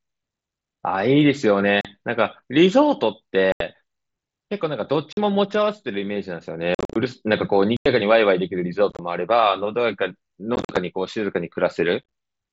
ああ、いいですよね。なんか、リゾートって、結構なんかどっちも持ち合わせてるイメージなんですよね。うるす、なんかこう賑やかにワイワイできるリゾートもあれば、のどやか、のどかにこう静かに暮らせる、